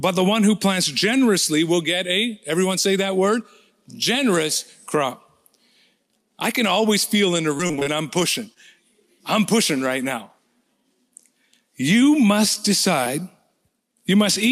but the one who plants generously will get a, everyone say that word, generous crop. I can always feel in the room when I'm pushing. I'm pushing right now. You must decide, you must